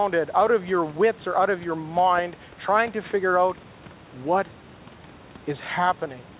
out of your wits or out of your mind, trying to figure out what is happening.